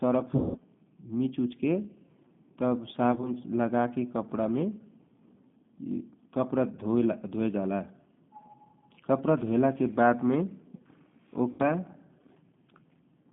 सावुन लगाए मिचे जाला यकरा बाता पानी में